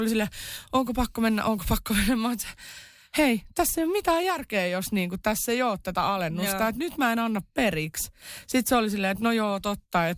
oli sille, onko pakko mennä, onko pakko mennä. Mä se, hei, tässä ei ole mitään järkeä, jos niin kuin, tässä ei ole tätä alennusta, että nyt mä en anna periksi. Sitten se oli silleen, että no joo, totta, että